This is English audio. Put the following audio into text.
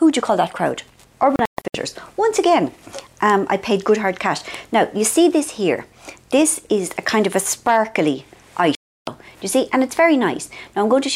who do you call that crowd urban outfitters once again um, i paid good hard cash now you see this here this is a kind of a sparkly eyeshadow you see and it's very nice now i'm going to